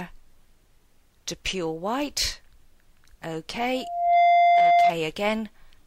to pure white, OK, OK again,